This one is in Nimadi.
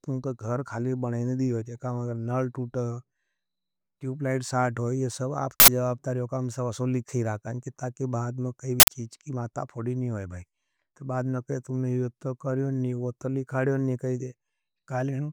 तूमको घर खाली बनाये नहीं दियो है। काम अगर नल तूटव, टूप लाइट साथ होई, ये सब आपकी जवाबतारी होगा, हम सब लिखी रहा हैं। कि ताकि बाद में कैवी चीज की माता फ़ोड़ी नहीं होई बाई, तो बाद में कहें, तुमने यूट्व करें नहीं, वो तली खारें नहीं कहें दे, काली